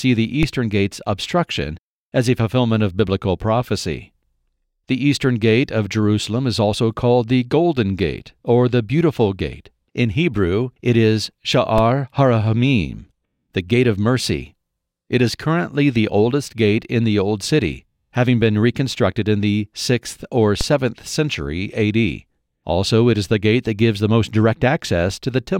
see the eastern gate's obstruction as a fulfillment of biblical prophecy. The eastern gate of Jerusalem is also called the Golden Gate or the Beautiful Gate. In Hebrew, it is Sha'ar Harahamim, the Gate of Mercy. It is currently the oldest gate in the Old City having been reconstructed in the 6th or 7th century AD. Also, it is the gate that gives the most direct access to the Temple